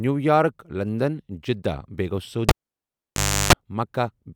New York London Jeddah بیٚیہِ گوٚو سعودی مَکّہ